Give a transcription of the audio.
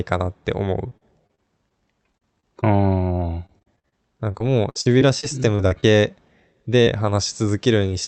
かなって思う。あなんかもうシビラシステムだけで話し続けるにし